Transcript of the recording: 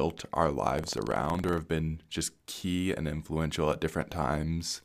built our lives around or have been just key and influential at different times